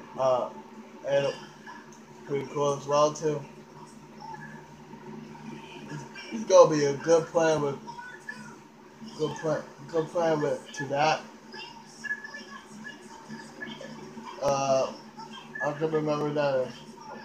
uh, and pretty cool as well too. It's, gonna be a good plan with good plan good plan with to that. Uh, I can not remember that.